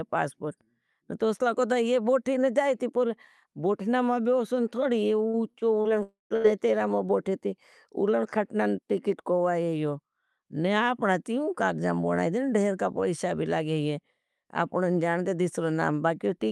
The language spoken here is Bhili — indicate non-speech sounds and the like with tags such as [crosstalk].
पासपोर्ट तोसला का तो ये बोट्ठिन ना जायीती पूल। बोठला मा वॉसिन थोड़ेही उच्चो उड़नखटुला जायेरे ता मा । उड़न खटलन टिकीट कड़वैयो नया [unintelligible] ढेर का पॉइसा भी लगाएं आइए। आपुड़ो जाइन दे दीसरो नाम बाकिन